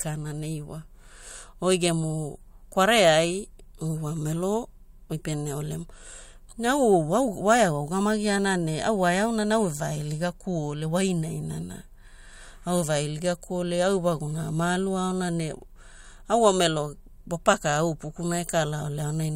ikana neiwao. Oi gemu kwareai, oi wamelo oi pene olemu. Ne au waeau augamagiana ne au waeauna au evailigakuole wainainana. Au evailigakuole au iwaguna ama aluaona ne au wamelo popaka au upukuna ekalaaole ne aonai